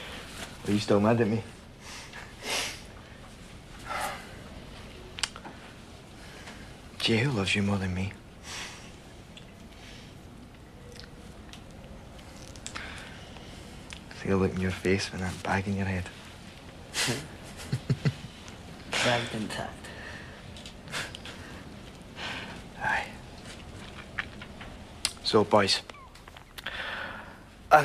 Are you still mad at me? Jehu loves you more than me. See a look in your face when that bag in your head. Bagged intact. Aye. So, boys, I